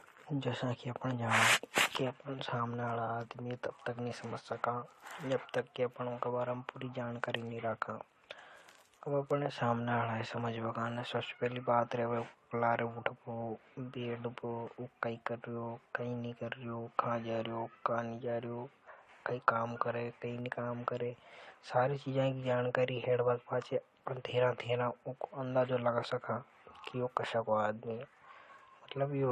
जसा की अपन जाना सामना आला आदमी है। तब तक नि समझ सका जब तक कि ऊका बारा में पूरी जानकारी नि राखा तो अपन है सामने आला है। समझना के काने सबसे पहली बात रेवे ऊके लार उत्बो बेटबों ऊ कई कर रियो कई नि कर रियो। कहा जा रियो कहा नी जरियों कई काम करे कई नि काम करे सारी चीज़ा की जानकारी हेडबा के पाचे धीरा धीरा उको अंदाजों लगा सका की यो कसा को आदमी है मतलब यो